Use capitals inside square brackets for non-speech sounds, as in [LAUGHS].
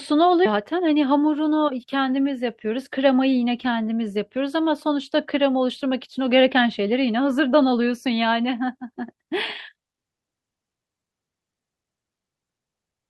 sosunu oluyoruz zaten. Hani hamurunu kendimiz yapıyoruz. Kremayı yine kendimiz yapıyoruz ama sonuçta krema oluşturmak için o gereken şeyleri yine hazırdan alıyorsun yani. [LAUGHS]